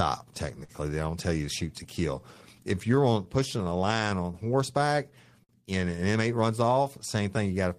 stop. Technically, they don't tell you to shoot to kill. If you're on pushing a line on horseback and an inmate runs off, same thing. You got to